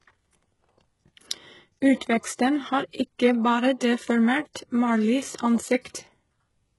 Utveksten har ikke bare deformert Marlies ansikt.